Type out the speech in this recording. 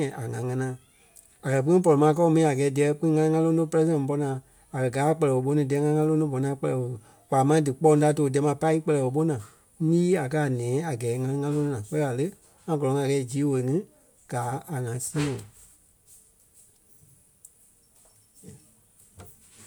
a ŋa ŋanaa. A kɛ̀ kpîŋ pɔri ma kɔɔ mi a gɛɛ díyɛ kpîŋ ŋa lí ŋá lóno President bɔ-naa a kɛ̀ gaa a kpɛlɛɛ woo ɓó nuu díyɛ ŋá lí ŋa lóno bɔ-naa kpɛlɛɛ woo su kpaa máŋ dí kpɔŋ da tòo díyɛ ma pai í kpɛlɛɛ woo ɓó naa lîi a kɛ̀ a nɛ̃ɛ a gɛɛ ŋá lí ŋá lóno naa. Kpɛɛ la le ŋa gɔ́lɔŋ a gɛɛ zii woo ŋí gaa a ŋa